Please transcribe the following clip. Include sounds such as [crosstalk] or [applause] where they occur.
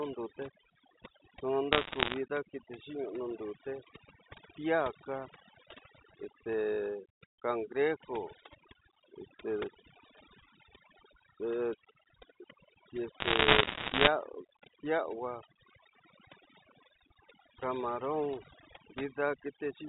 ndute nxu na ku vida kiti xi’i ñu nu ndute ti’aka, [hesitation] cangrejo, [hesitation] ti’awa camaron, ndida kiti xi’i